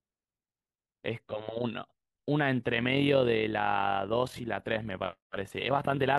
Es como una, una entre medio de la 2 y la 3 me pa- parece. Es bastante